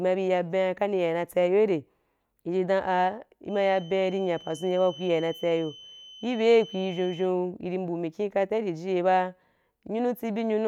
ma bi ya ben’a a kani í ya na tsai yo rai í ri da ah i dan i ma ya ben’a i ri nya pazun i ya na tsai yo i byea ku i vyon vyon i ri mpuu mikin katai i jiji ye ba anyunu tsibi nyunua,